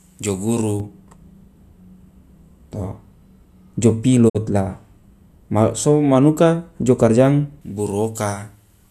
jo guru, to jo pilot lah, ma so manuka jo karjang buruh oka,